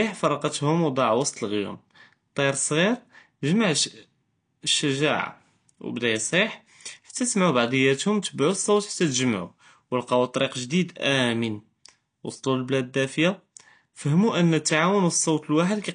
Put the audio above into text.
מא קאן חתא ואחד פיהא ג'יר צונדוק כביר מסתור, פאש פהלו לקטו רסאיל מן בהארה ד'איעין כתתלב אלמוסאעה, שבאב אלקאריה קרו ירכבו אלספינה ואלבהר באש ילקאוו